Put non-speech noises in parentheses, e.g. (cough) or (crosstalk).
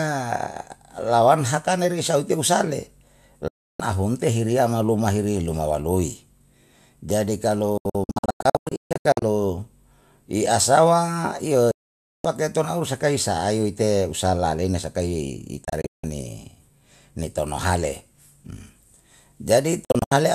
lawan hakan re ne risa uti husalle, ahun te hi riya amaluma hiri luma waloi. Jadi kalu malakur isa kalu i asawa, iyo pake tona usakai i sa'a yui tei usaha la lei na sakai (hesitation) i tarima ni tono hale. Jadi tono hale